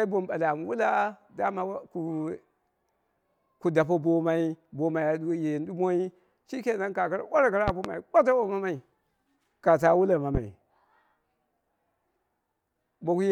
bomu ɓale am wulaa ku dape boomai ayen ɗumoi shi kenan ka kara wore apomai goto womamai ka taa wula mammai, boku